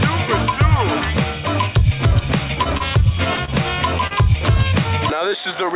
it's Now this is the